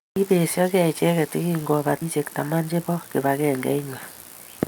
Kiipesyokey icheget yekingobata taman che po kibakengeit nywa.